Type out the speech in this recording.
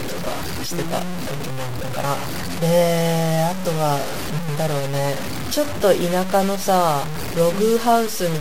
りとか。してた時もあったから。うん、で、あとは、なんだろうね。ちょっと田舎のさ、ログハウスみ